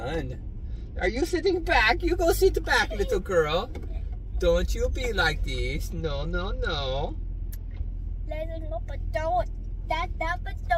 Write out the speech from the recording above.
sun. Are you sitting back? You go sit back, little girl. Don't you be like this. No, no, no.